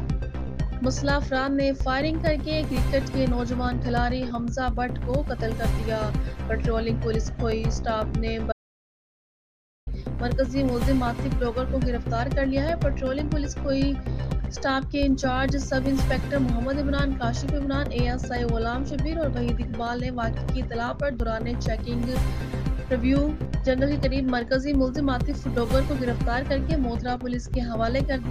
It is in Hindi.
मुसला अफराद ने फायरिंग करके क्रिकेट के नौजवान खिलाड़ी हमजा भट्ट को कत्ल कर दिया पेट्रोलिंग पुलिस खोई स्टाफ ने मरकजी मुलिम आतिफ ब्लॉगर को गिरफ्तार कर लिया है पेट्रोलिंग पुलिस खोई स्टाफ के incharge sub inspector Mohammad Imran Kashif Imran ASI Ghulam Shabbir और वहीद इकबाल ने वाकई की इतला पर दौरान चेकिंग रिव्यू जनरल के करीब मरकजी मुलजिम आतिफ डोगर को गिरफ्तार करके मोतरा पुलिस के हवाले कर